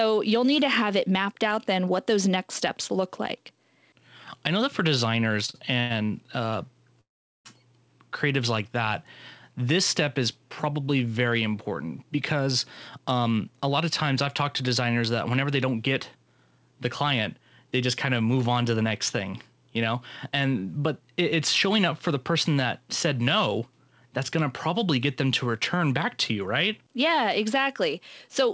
So you'll need to have it mapped out then what those next steps look like. I know that for designers and uh, creatives like that, this step is probably very important because um, a lot of times I've talked to designers that whenever they don't get the client, they just kind of move on to the next thing, you know? And, but it's showing up for the person that said no, that's going to probably get them to return back to you, right? Yeah, exactly. So